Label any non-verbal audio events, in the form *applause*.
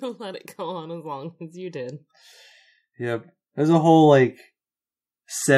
*laughs* let it go on as long as you did. Yep. There's a whole like seven